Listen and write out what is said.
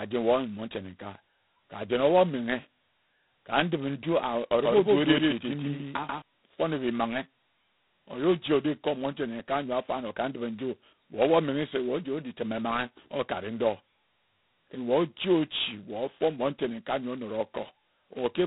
jen oyen monche nenkae ka jen o-mo menghe ndip nju, ohrip oju ori eti-eti mbi afonne bhi manghe. Oyi oji oji kor monche nenkae ahyo afor-anor ka ndip-enju, wue o-mo-mneghe se oji cheme emmanghe okare ndio. Kǝn wue oji ochi, wue ofon monche nenkae nyor wue onora okor, oki